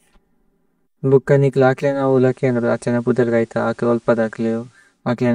ഭുക്ക നിക്ല അക്ലന അവുല കേനുദ അക്ലന। പുദര ദൈഥ അക്ല ഗോല്പദ അക്ല അക്ലന